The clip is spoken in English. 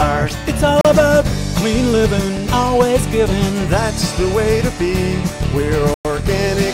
start. It's all about clean living, always giving. That's the way to be. We're organic